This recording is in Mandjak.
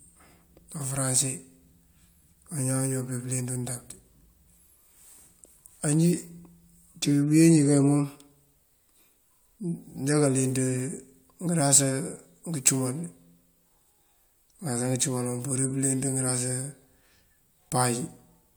Ná fëranse bañaan já bujá bëleenţ ţí untab ţí. Á njí ţí uwínjí mom manjá këleenţ ngërasa ngëcumal. Ngërasa ngëcumal, mëmpurir këleenţ ngërasa páaj.